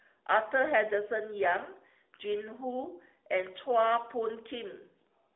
Arthur Henderson Young Jing Hu and Chua Phung Kim